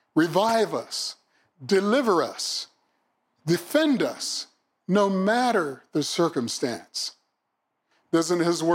revive us, deliver us, defend us, no matter the circumstance. Doesn't his